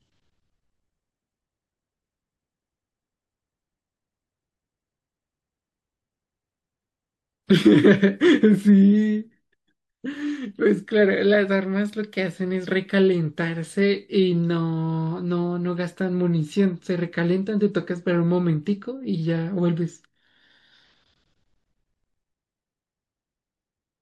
Sí. Pues claro, las armas lo que hacen es recalentarse y no, no, no gastan munición. Se recalentan, te toca esperar un momentico y ya vuelves.